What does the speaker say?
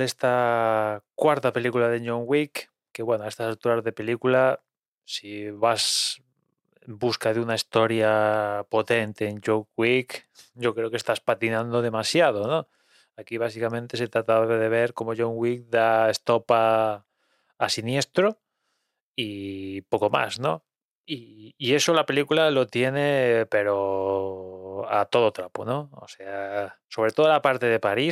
esta cuarta película de John Wick, que bueno, a estas alturas de película, si vas en busca de una historia potente en John Wick, yo creo que estás patinando demasiado, ¿no? Aquí básicamente se trata de ver cómo John Wick da stop a siniestro y poco más, ¿no? Y, eso la película lo tiene, pero a todo trapo, ¿no? O sea, sobre todo la parte de París,